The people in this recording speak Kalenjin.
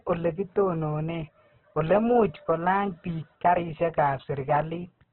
olegitonone olemuch kolany biik karishekab serikalit